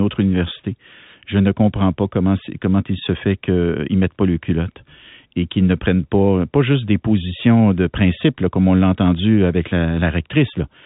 autre université, je ne comprends pas comment, il se fait qu'ils ne mettent pas le culotte et qu'ils ne prennent pas, pas juste des positions de principe, comme on l'a entendu avec la, rectrice,